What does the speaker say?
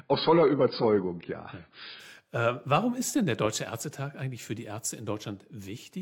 Aus voller Überzeugung, ja. ja. Äh, warum ist denn der Deutsche Ärztetag eigentlich für die Ärzte in Deutschland wichtig?